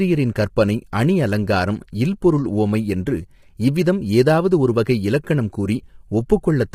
ஆசிரியரின் கற்பனை அணி அலங்காரம் இல்பொருள் உவமை என்று இவ்விதம் ஏதாவது ஒரு வகை இலக்கணம் கூறி ஒப்புக்கொள்ளத்